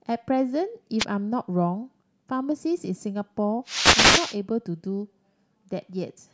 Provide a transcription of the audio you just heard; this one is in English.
at present if I'm not wrong pharmacists in Singapore are not able to do that yet